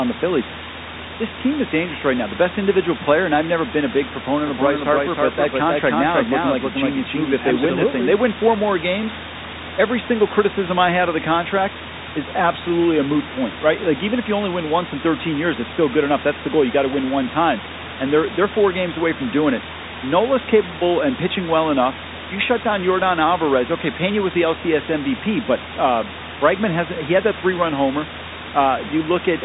the Phillies this team is dangerous right now. The best individual player, and I've never been a big proponent of Bryce Harper, but that contract now is looking like a genius move if absolutely. they win this thing. They win four more games. Every single criticism I had of the contract is absolutely a moot point, right? Like even if you only win once in 13 years, it's still good enough. That's the goal. You got to win one time. And they're they're four games away from doing it. Nola's capable and pitching well enough. You shut down Yordan Alvarez. Okay, Pena was the LCS MVP, but uh, Bregman has he had that three run homer. Uh, you look at